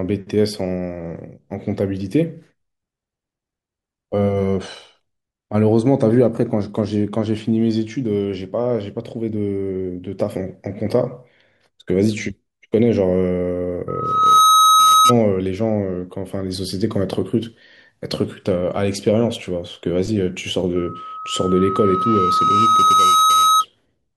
BTS en, en comptabilité. Euh, Malheureusement, tu as vu, après, quand, je- quand j'ai, quand j'ai fini mes études, euh, j'ai pas, j'ai pas trouvé de, de taf en, en compta. Parce que vas-y, tu, tu connais, genre, euh, euh, maintenant, euh, les gens, euh, quand, enfin, les sociétés, quand elles te recrutent, elles te recrutent euh, à, l'expérience, tu vois. Parce que vas-y, euh, tu sors de, tu sors de l'école et tout, euh, c'est logique que t'aies pas d'expérience.